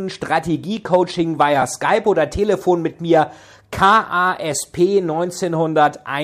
Strategiecoaching via Skype oder Telefon mit mir KASP 1991.